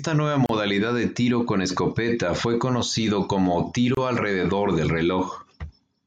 nueva modalidad de tiro con escopeta fue conocido como "tiro alrededor del reloj".